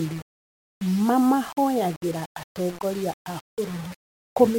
mamahoyagĩra atongoria a bũrũri